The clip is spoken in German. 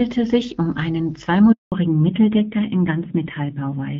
handelte sich um einen zweimotorigen Mitteldecker in Ganzmetallbauweise.